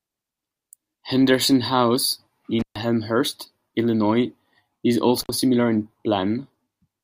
Henderson House in Elmhurst, Illinois is also similar in plan.